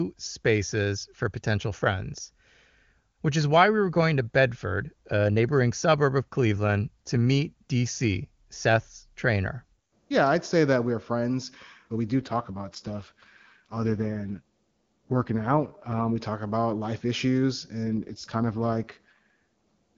spaces for potential friends, which is why we were going to Bedford, a neighboring suburb of Cleveland, to meet DC, Seth's trainer. Yeah, I'd say that we're friends, but we do talk about stuff other than working out. Um, we talk about life issues, and it's kind of like